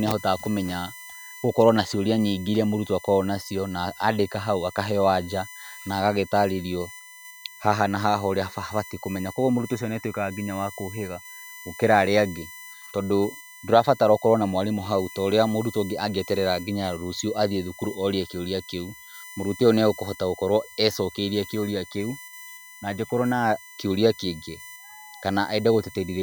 nĩ ahotaga kũmenya gũkorwo na ciũria nyingĩ iria mũrutwo akoragwo nacio na andĩka hau akaheo anja na agagĩtarĩrio haha na haha ũrĩa abatiĩ kũmenya. Kũguo mũrutwo ũcio nĩ atuĩkaga nginya wa kũhĩga gũkĩra arĩa angĩ, tondũ ndũrabatara ũkorwo na mwarimũ hau ta ũrĩa mũrutwo ũngĩ angĩeterera nginya rũcio athiĩ thukuru orie kĩũria kĩu. Mũrutwo ũyũ nĩ egũkĩhota gũkorwo ecokeirie kĩũria kĩu na angĩkorwo na kĩũria kĩngĩ ka ande gũteterithia